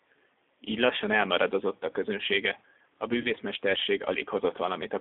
Így lassan elmaradozott a közönsége, a bűvészmesterség alig hozott valamit a